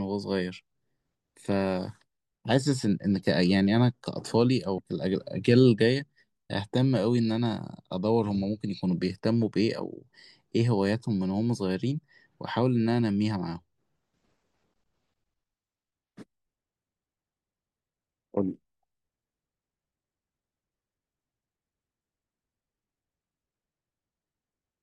وهو صغير فحاسس إن إن ك... يعني أنا كأطفالي أو كالأج- الأجيال الجاية أهتم أوي إن أنا أدور هما ممكن يكونوا بيهتموا بإيه أو إيه هواياتهم من وهم صغيرين وأحاول إن أنا أنميها معاهم قولي